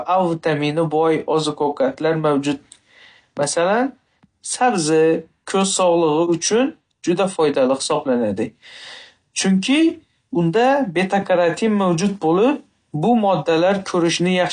A vitamini boy oziq-ovqatlar mavjud. Masalan, sabzi ko'z sog'lig'i uchun juda foydali hisoblanadi, chunki unda beta-karotin mavjud bo'lib, bu moddalar ko'rishni